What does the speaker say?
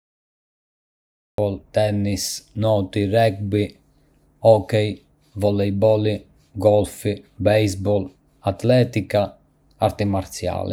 basketbolli, tenisi, noti, rugby, hokej, volejbolli, golfi, bejsbolli, atletika dhe arte marciale. Çdo njëri nga këto sporte ka rregulla dhe teknika unike.